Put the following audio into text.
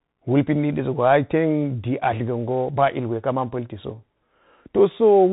Wulpi niɗa sogo ai tendi atl ganga ba ilgwe kaman paltiso, to so